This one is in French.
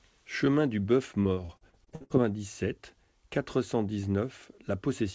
Chemin du Boeuf Mort, quatre-vingt-dix-sept, quatre cent dix-neuf La Possession